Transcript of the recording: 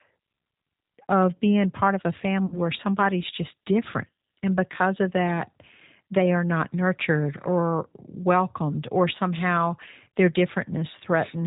of being part of a family where somebody's just different and because of that they are not nurtured or welcomed or somehow their differentness threatens